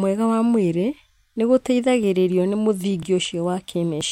mwega wa mwĩrĩ nĩ gũteithagĩrĩrio nĩ mũthingi ũcio wa kĩĩmeciria.